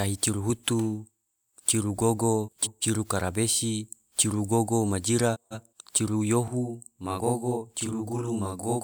gahi ciru hutu, ciru gogo, ciru karabesi, ciru gogo ma jira, ciru yohu ma gogo, ciru gulu ma gogo,